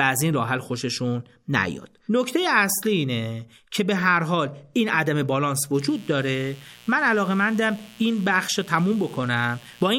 از این راه حل خوششون نیاد نکته اصلی اینه که به هر حال این عدم بالانس وجود داره من علاقه مندم این بخش رو تموم بکنم با